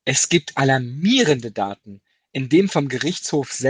Es gibt alarmierende Daten in dem vom Gerichtshof